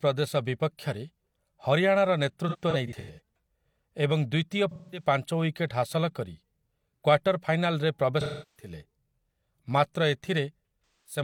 ପ୍ରଦେଶ ବିପକ୍ଷରେ ହରିୟାଣାର ନେତୃତ୍ୱ ନେଇଥିଲେ ଏବଂ ଦ୍ୱିତୀୟ ପାଞ୍ଚ ୱିକେଟ୍ ହାସଲ କରି କ୍ୱାର୍ଟର୍ ଫାଇନାଲରେ ପ୍ରବେଶ କରିଥିଲେ, ମାତ୍ର ଏଥିରେ